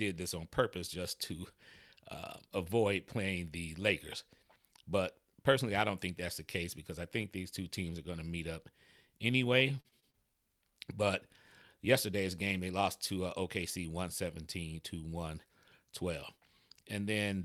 did this on purpose just to uh, avoid playing the Lakers. But personally, I don't think that's the case because I think these two teams are going to meet up anyway. But yesterday's game, they lost to uh, OKC 117 to 112. And then